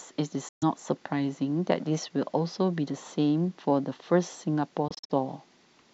it is not surprising that this will also be the same for the first Singapore store